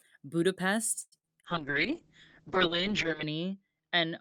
Budapest, Hungary, Berlin, Germany, and